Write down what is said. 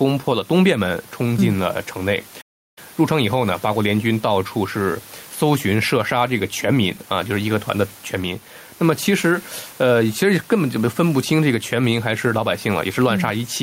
攻破了东便门，冲进了城内。入城以后呢，八国联军到处是搜寻射杀这个全民啊，就是义和团的全民。那么其实，呃，其实根本就分不清这个全民还是老百姓了，也是乱杀一气